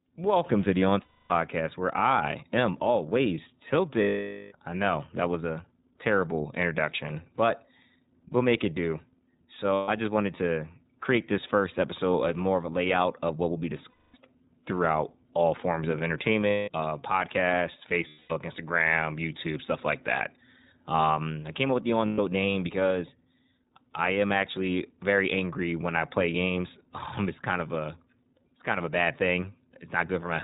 Welcome to the On podcast, where I am always tilted. I know that was a terrible introduction, but we'll make it do. So I just wanted to create this first episode as more of a layout of what will be discussed throughout all forms of entertainment, uh, podcast, Facebook, Instagram, YouTube, stuff like that. Um, I came up with the On Tilt name because I am actually very angry when I play games. Um, it's kind of a it's kind of a bad thing it's not good for my